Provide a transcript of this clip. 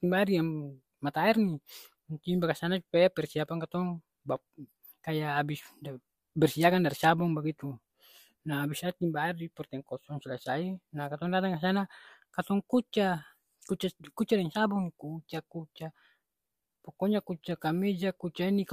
timba aer di yang mata aer ni. Timba ka sana supaya persiapan katong ba kaya abis bersih akang dari sabong bagitu. Nah abis timba aer di porteng kosong selesai, na katong datang ka sana, katong kuca. Kuca deng sabong. Kuca kuca, pokonya kuca kameja, kuca ini,